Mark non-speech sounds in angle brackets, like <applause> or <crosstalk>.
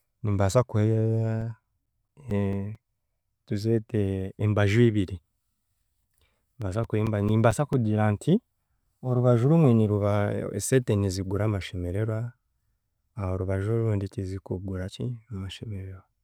nimbaasa kuhe e tuzeete embaju ibiri, nimbaasa <unintelligible> nimbaasa kugira nti orubaju rumwe niruba eseete nizigura amashemererwa, orubaju orundi tizikugura ki amashemererwa